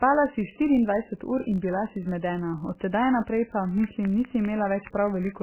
Spala si štiriindvajset ur in bila si zmedena, od tedaj naprej pa, mislim, nisi imela več prav veliko